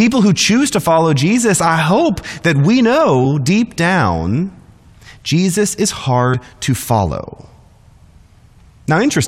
people who choose to follow Jesus, I hope that we know deep down Jesus is hard to follow. Now,